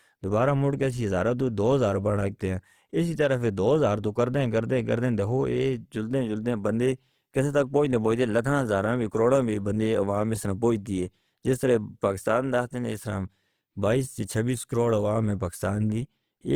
دوبارہ مڑ کے ہزارہ دو دو ہزار بڑھا کرتے ہیں۔ اسی طرف دو ہزار تو کرتے ہیں کرتے ہیں دیکھو یہ جلتے جلتے بندے کس طرح تک پہننے پہننے ہیں لکھنا زاراں بھی کروڑاں بھی بندے عوام اسنا پہننے دی ہے۔ جس طرح پاکستان داستے ہیں اس طرح بائیس چھبیس کروڑ عوام پاکستان دی